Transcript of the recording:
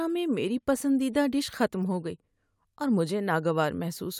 میں میری پسندیدہ ڈش ختم ہو گئی اور مجھے ناگوار محسوس